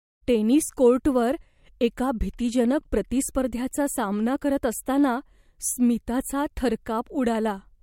Tennis कोर्टवर एका भीतीजनक प्रतिस्पर्ध्याचा सामना करत असताना स्मिताचा थरकाप उडाला.